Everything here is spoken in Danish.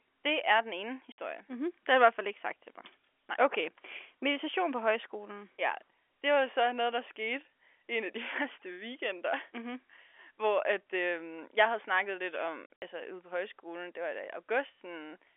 Det er den ene historie. Mm-hmm. Det er i hvert fald ikke sagt til mig. Nej. Okay. Meditation på højskolen. Ja, det var så noget, der skete en af de første weekender. Mm-hmm hvor at, øh, jeg havde snakket lidt om, altså ude på højskolen, det var i august, sådan,